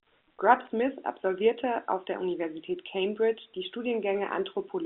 Grub Smith absolvierte auf der Universität Cambridge die Studiengänge Anthropologie